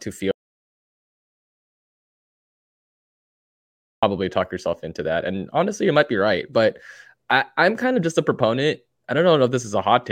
to feel probably talk yourself into that. And honestly, you might be right, but I, I'm kind of just a proponent I don't know if this is a hot